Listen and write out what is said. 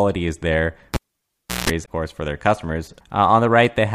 is there batteries course for their customers. Uh, on the right, they